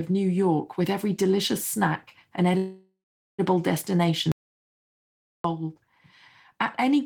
of New York with every delicious snack and edible destination bold. At any